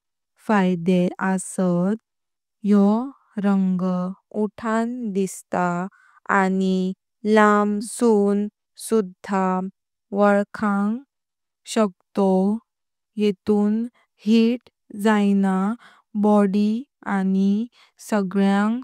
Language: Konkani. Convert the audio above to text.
फायदें असात योह रंग उठण दिसता आनी लाम सूण सुधा वोंखांग शकतों येतून हीट जाईना बॉडी आनी सगळ्यांग